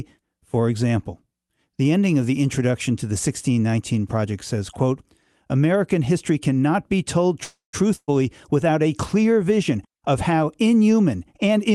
for example. The ending of the introduction to the 1619 Project says, quote, American history cannot be told truthfully without a clear vision of how inhuman and